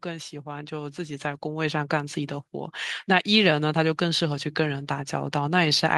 更喜欢就自己在工位上干自己的活，那 E 人呢他就更适合去跟人打交道，那你是 I